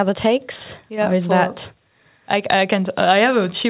other takes? Yeah. Or is that? I, I can't. I have a cheaper